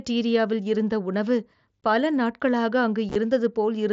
கஃபேட்டீரியாவில் இருந்த உணவு பல நாட்களாக அங்கு இருந்ததுபோல்